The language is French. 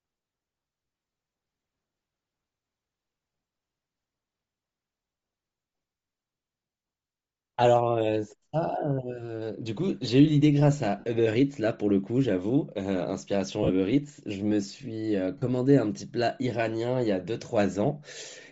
Alors, euh, ça, euh, du coup, j'ai eu l'idée grâce à Uber Eats, là, pour le coup, j'avoue, euh, inspiration Uber Eats. Je me suis euh, commandé un petit plat iranien il y a deux trois ans.